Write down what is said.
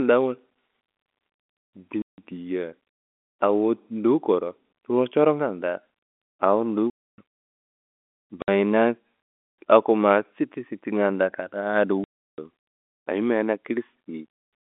nda wunu bini diya awo ndowu kurowo. Wun coronga da awo ndowu. Bahinna ako ma sitisitinga da kadaa dawu dowoi ayimia na kili siliyit